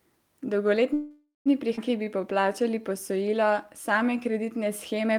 Dolgoletni prihranki bi poplačali posojilo, same kreditne sheme